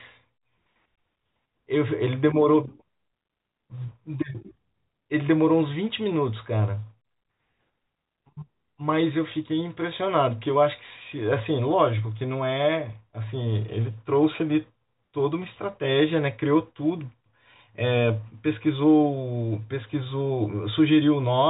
eu- ele demorou. Ele demorou uns 20 minutos, cara. Mas eu fiquei impressionado, que eu acho que, se- assim, lógico que não é, assim, ele trouxe ali toda uma estratégia, né? Criou tudo, é, pesquisou, pesquisou, sugeriu